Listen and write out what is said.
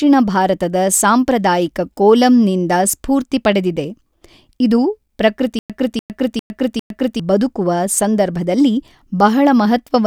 ಭಾರತದ ಸಾಂಪ್ರದಾಯಿಕ ಕೋಲಂ ನಿಂದ ಸ್ಫೂರ್ತಿ ಪಡೆದಿದೆ, ಇದು ಪ್ರಕೃತಿಯೊಂದಿಗೆ ಬದುಕುವ ಸಂದರ್ಭದಲ್ಲಿ ಬಹಳ ಮಹತ್ವವನ್ನು